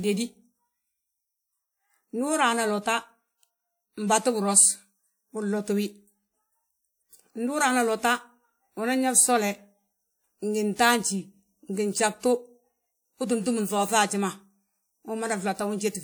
dadí. Ndu uraana lota mbatu biros, unlotiwi. ndu uraana lota, unan yaa fsole ngi ntaanjí, ngi gjagtu, uu ttin túm nŧooŧa haji ma. Unmada flota ujétifi,